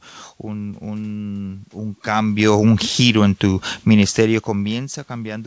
un, cambio, un giro en tu ministerio, comienza cambiando